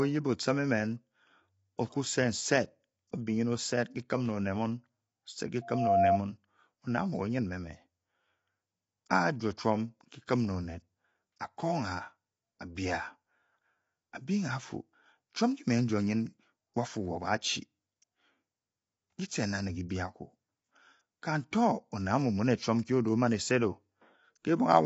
o-oyen o-chure emen oha. sed nsed o-na uny o-nym me me a fuo joloun kiwe we oned ne-oned. a ka-g b'a afu choum nki-me-jou'nyn bafu woachii ki-chim na-ne-ki-be aku kan-to-aneamu mune chou uki o di-o-ched-o.